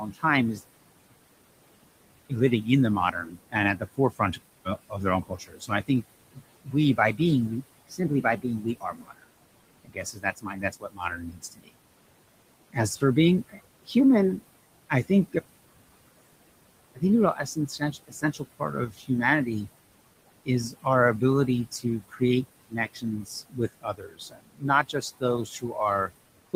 own time is living in the modern and at the forefront of their own culture. So I think we, by being, we simply by being, we are modern. I guess is that's my, that's what modern means to me. As for being uh, human, I think, I think a real essential part of humanity is our ability to create connections with others and not just those who are close to